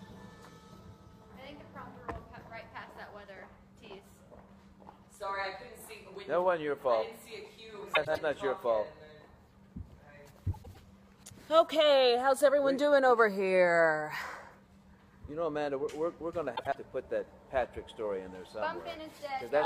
that wasn't your fault. That's not your fault. Okay, how's everyone Wait. doing over here? You know, Amanda, we're, we're, we're going to have to put that Patrick story in there somewhere.